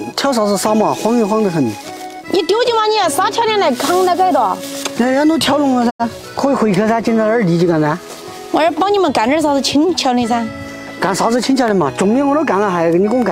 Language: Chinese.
挑啥子沙嘛，慌又慌得很。你丢就嘛，你要沙挑点来扛到该那人家都挑拢了噻，可以回去噻，捡到那儿立就干噻。我要帮你们干点啥子轻巧的噻。干啥子轻巧的嘛？重的我都干了，还你给我干